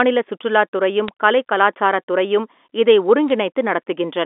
மாநில சுற்றுலாத் துறையும், கலை கலாச்சாரத் துறையும் இதை ஒருங்கிணைத்து நடத்துகின்றன.